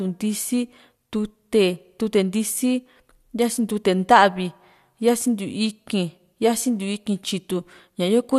ntisi tute tute ntisi yasi tute nta´vi yasintiu íkii´n yasintiu íkii´n tyitu´n ñayo kuu